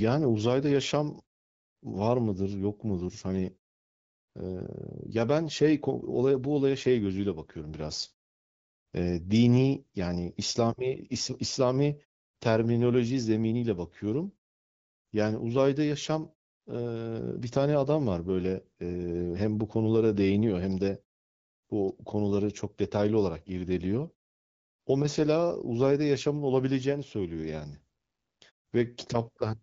Yani uzayda yaşam var mıdır, yok mudur? Hani e, ya ben şey ko- olaya bu olaya şey gözüyle bakıyorum biraz. E, dini yani İslami is- İslami terminoloji zeminiyle bakıyorum. Yani uzayda yaşam e, bir tane adam var böyle e, hem bu konulara değiniyor hem de bu konuları çok detaylı olarak irdeliyor. O mesela uzayda yaşamın olabileceğini söylüyor yani. Ve kitap